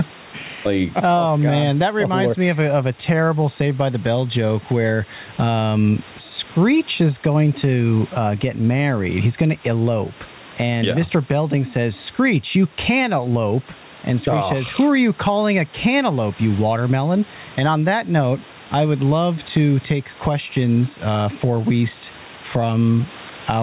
like oh, oh man, that reminds oh, me of a, of a terrible Saved by the Bell joke where um, Screech is going to uh, get married. He's going to elope. And yeah. Mr. Belding says, Screech, you can elope. And Screech oh. says, Who are you calling a cantaloupe, you watermelon? And on that note, I would love to take questions uh, for Weest from